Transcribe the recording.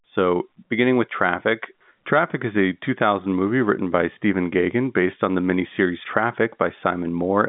So, beginning with Traffic, Traffic is a 2000 movie written by Stephen Gaghan, based on the miniseries Traffic by Simon Moore